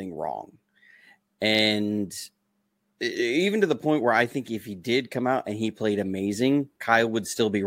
wrong. And even to the point where I think if he did come out and he played amazing, Kyle would still be